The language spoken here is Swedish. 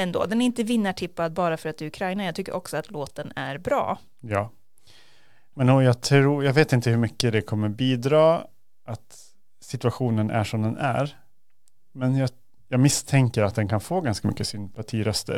ändå. Den är inte vinnartippad bara för att det är Ukraina. Jag tycker också att låten är bra. Ja. Men jag, tror, jag vet inte hur mycket det kommer bidra att situationen är som den är. Men jag, jag misstänker att den kan få ganska mycket sympatiröster